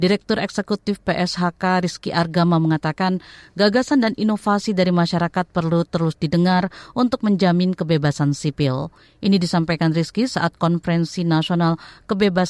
Direktur Eksekutif PSHK Rizky Argama mengatakan gagasan dan inovasi dari masyarakat perlu terus didengar untuk menjamin kebebasan sipil. Ini disampaikan Rizky saat Konferensi Nasional Kebebasan